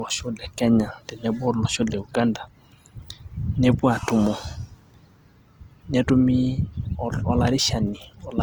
lolosho le kenya tenebo olosho le uganda nepuo atumo netumi olarishani olo